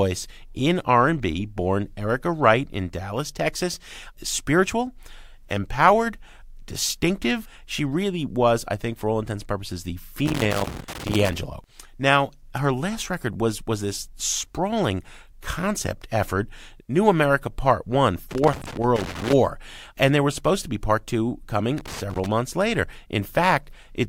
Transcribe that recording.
voice in R&B, born Erica Wright in Dallas, Texas, spiritual, empowered, distinctive. She really was, I think, for all intents and purposes, the female D'Angelo. Now, her last record was was this sprawling concept effort New Amerykah Part 1, Fourth World War. And there was supposed to be Part 2 coming several months later. In fact, it's